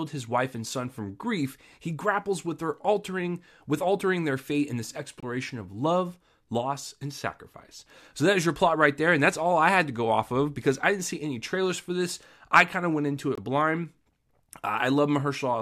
his wife and son from grief, he grapples with their altering with altering their fate in this exploration of love loss, and sacrifice. So that is your plot right there, and that's all I had to go off of because I didn't see any trailers for this. I kind of went into it blind. I love Mahershala